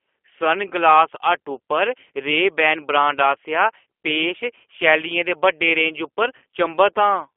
Sunglass Hut उप्पर Ray Ban brand आसेआ पेश शैलियें दे बड्डे रेंज उप्पर चंभत आं।